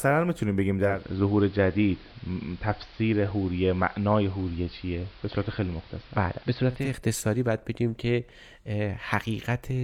میتونیم بگیم در ظهور جدید تفسیر هوریه معنای هوریه چیه به صورت خیلی مختصر بله به صورت اختصاری باید بگیم که حقیقت